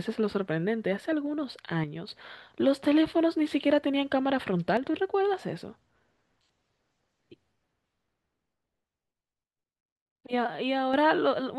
eso es lo sorprendente, hace algunos años los teléfonos ni siquiera tenían cámara frontal, ¿tú recuerdas eso? Y, a- y ahora lo-